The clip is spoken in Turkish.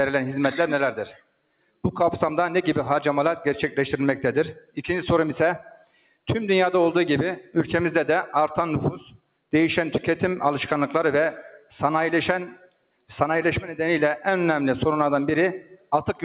verilen hizmetler nelerdir? Bu kapsamda ne gibi harcamalar gerçekleştirilmektedir? İkinci sorum ise tüm dünyada olduğu gibi ülkemizde de artan nüfus, değişen tüketim alışkanlıkları ve sanayileşen sanayileşme nedeniyle en önemli sorunlardan biri atık